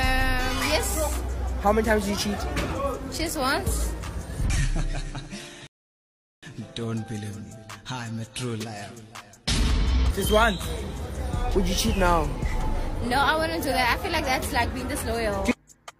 yes. How many times did you cheat? Just once. don't believe me. I'm a true liar. Just one. Would you cheat now? No, I wouldn't do that. I feel like that's like being disloyal. Do